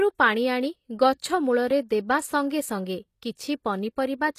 ପାଣି ଆଣି ଗଛ ମୂଳରେ ଦେବା ସଙ୍ଗେ ସଙ୍ଗେ, କିଛି ପନିପରିବା